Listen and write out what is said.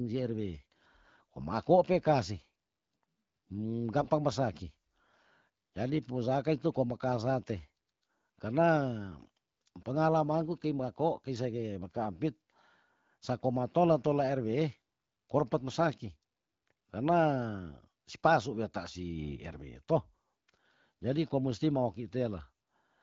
si rw ko ma kuo pe kasih gampang ba saki jadi pu usahakan itu kome kea sate karna pengalaman ku keng mako kei sake meka ampit sako ma tola tola rw ko repet me saki karna si pasu weta si rw to jadi ko musti mo oki tela